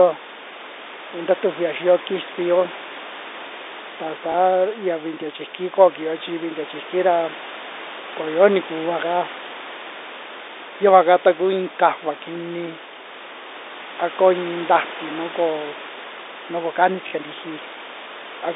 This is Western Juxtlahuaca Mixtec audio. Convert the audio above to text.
in ntatufia xiiyo kisiyo ta saa ya viantia chiiki koo kiyo chi vintia chiiki ra ko'o yo ntikua'ka yovaka taku iin kafa kini a ko in ntati nu koo, nu koo kani tikantiji a